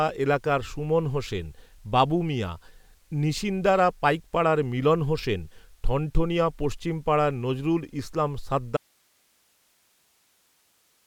এলাকার সুমন হোসেন, বাবু মিয়া, নিশিন্দারা পাইকারপাড়ার মিলন হোসেন, ঠনঠনিয়া পশ্চিমপাড়ার নজরুল ইসলাম সাদ্দাম,